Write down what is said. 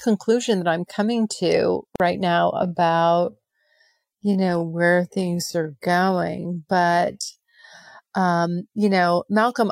conclusion that I'm coming to right now about, you know, where things are going. But um, you know, Malcolm,